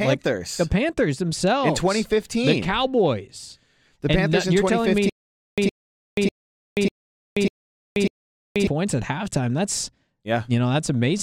Panthers. Like the Panthers themselves. In 2015. The Cowboys. The Panthers and, You're telling me points at halftime. That's yeah. You know, that's amazing